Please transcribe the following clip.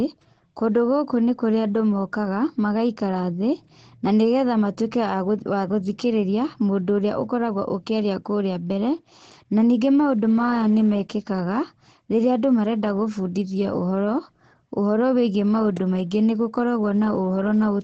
Kũndũ gũkũ nĩ kũrĩa andũ mokaga magaikara thĩĩ, na nĩgetha matuĩke agũthikĩrĩria mũndũ ũrĩa ũkoragwo ũkĩaria kũrĩa mbere. Na ningĩ maũndũ maya nĩmekĩkaga, rĩrĩa andũ marenda gũbundithio ũhoro, ũhoro, wĩgie maũndũ maingi. Nĩgũkoragwo na ũhoro na